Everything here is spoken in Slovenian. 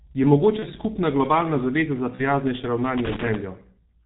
Je mogoča skupna globalna zaveza za prijaznejše ravnanje z Zemljo?